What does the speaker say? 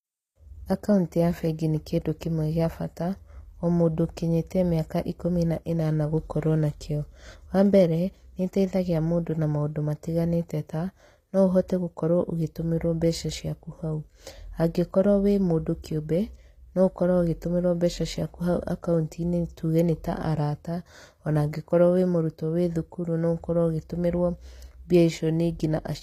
Akaũnti ya bengi nĩ kĩndũ kĩmwe gĩa bata, o mũndũ ũkinyĩtie mĩaka ikũmi na inana gũkorwo nakĩo. Wambere, nĩ ĩteithagia mũndũ na maũndũ matiganĩte ta, noũhote gũkorwo ũgĩtũmĩrwo mbeca ciaku hau, angĩkorwo wĩmũndũ kĩũmbe, noũkorwo ũgĩtũmĩrwo mbeca ciaku hau akaũnti-inĩ, tuge nĩta arata, ona angĩkorwo wĩmũrutwo wĩthukuru no ũkorwo ũgĩtũmĩrwo mbia icio ningĩ na